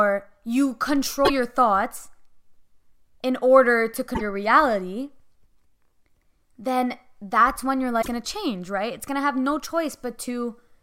you control your thoughts in order to your reality, then that's when your life's gonna change, right? It's gonna have no choice but to